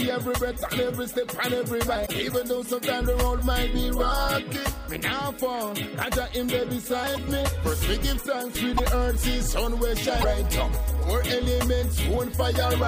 every breath and every step and every bite. Even though sometimes the road might be rocky, me now fall. Got a him there beside me. First we give thanks with the earth, see sun will shine bright up. Four elements, one fire and